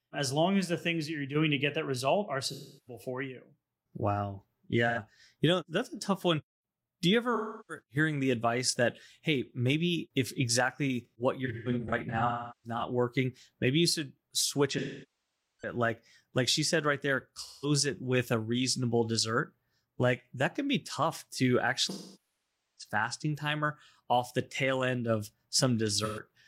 as long as the things that you're doing to get that result are for you. Wow. Yeah. You know, that's a tough one. Do you ever hearing the advice that, hey, maybe if exactly what you're doing right now is not working, maybe you should switch it Like, like she said right there, close it with a reasonable dessert. Like that can be tough to actually fasting timer off the tail end of some dessert.